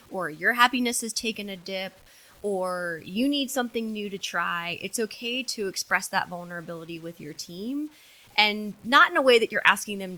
or your happiness has taken a dip, or you need something new to try, it's okay to express that vulnerability with your team and not in a way that you're asking them